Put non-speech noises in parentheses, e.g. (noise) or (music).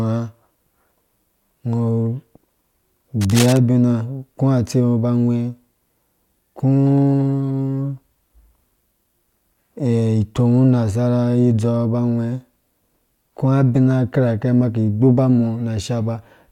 imaa, ungo ubee abina ku atsei ba ba angwɛ (hesitation) itongu nasara iye udzou ba agw- aku abin kirakɛ umbɔ ki igbuba, na ashaba